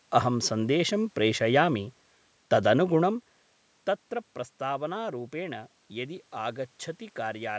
अहं सन्देशं प्रेषयामि तदनुगुणं तत्र प्रस्तावनारूपेण यदि आगच्छति कार्यालये